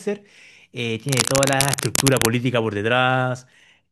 Kaiser eh, tiene toda la estructura política por detrás,